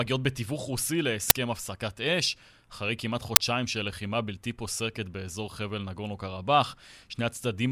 מגיעות בתיווך רוסי להסכם הפסקת אש, אחרי כמעט חודשיים של לחימה בלתי פוסקת באזור חבל נגורנו קרבאח. שני הצדדים